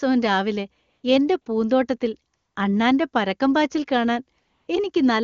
രാവിലെ എന്‍റെ പൂന്തോട്ടത്തിൽ അണ്ണാന്‍റെ പരക്കംപാച്ചിൽ കാണാൻ എനിക്ക് നല്ല